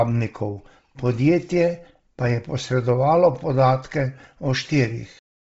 uporabnikov, podjetje pa je posredovalo podatke o štirih.